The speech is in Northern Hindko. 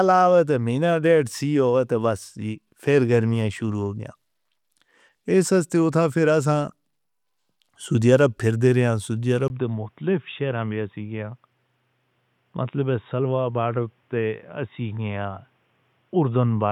آتے ہیں تاں مینے ڈیڑھ سی آتے ہیں، تے بس پھر گرمیوں شروع ہو گیا ہے۔ اس ہستے اوں پھر ہم سعودی عرب پھردے رہے ہیں۔ سعودی عرب دے مختلف شہر ہم گئے ہیں: مطلب ہے سلوا بارڈر توں ہم گئے ہیں، اردن